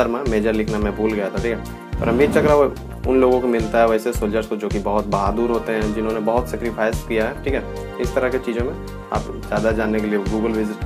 Sharma major लिखना मैं भूल गया था ठीक है परमवीर चक्र उन लोगों को मिलता है वैसे सोल्जर्स को जो कि बहुत बहादुर होते हैं जिन्होंने बहुत सेक्रीफाइस किया है ठीक है इस तरह की चीज़ों में आप ज़्यादा जानने के लिए गूगल विजिट